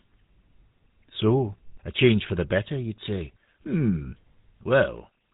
So, a change for the better, you'd say. Hmm. Well,